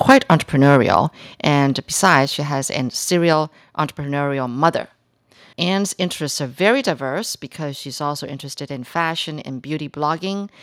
quite entrepreneurial, and besides, she has a serial entrepreneurial mother. Ann's interests are very diverse because she's also interested in fashion and beauty blogging.